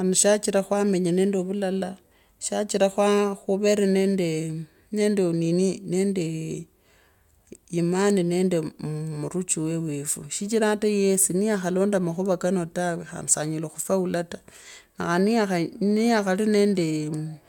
khandi shachira khwamenya nende ovulala shechira khuvere nendee inini nendee imani nende muruchi wewefu shichira ata yesi niyakhalonda makhuka kano tawe saa nyela khufuma ta nee khaneli niyakhali nendee